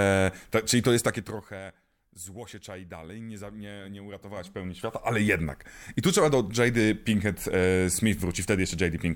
Ta, czyli to jest takie trochę zło się czai dalej, nie, nie, nie uratowałaś pełni świata, ale jednak. I tu trzeba do J.D. Pinkett e, Smith wrócić, wtedy jeszcze J.D. Pinkett